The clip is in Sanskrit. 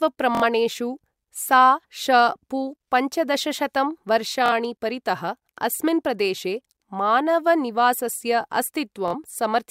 पुरातत्त्वप्रमाणेषु सा.श.पू.पञ्चदशशतं वर्षाणि परितः अस्मिन् प्रदेशे मानवनिवासस्य अस्तित्वं समर्थ्यते।